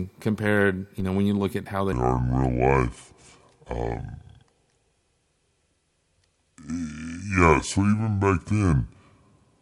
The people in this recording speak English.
compared you know when you look at how they are in real life um, yeah so even back then